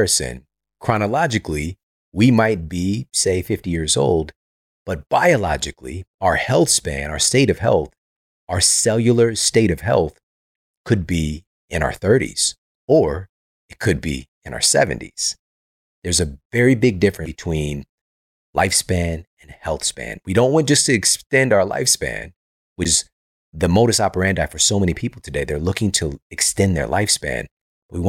comparison, chronologically, we might be, say, 50 years old, but biologically, our health span, our state of health, our cellular state of health could be in our 30s or it could be in our 70s. There's a very big difference between lifespan and health span. We don't want just to extend our lifespan, which is the modus operandi for so many people today. They're looking to extend their lifespan. We